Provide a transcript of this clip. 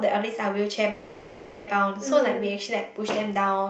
the elderlies are wheelchair bound so like we actually like push them down